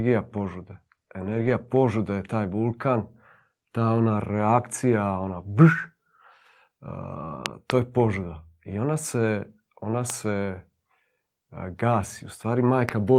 požude. Energija požude je taj vulkan, ta ona reakcija, ona bš, to je požuda. I ona se, ona se gasi, u stvari majka